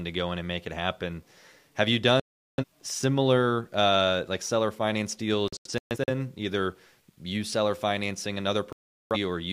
to go in and make it happen have you done similar uh, like seller finance deals since then either you seller financing another property or